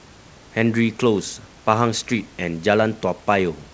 Hendry Close Pahang Street and Jalan Toa Payoh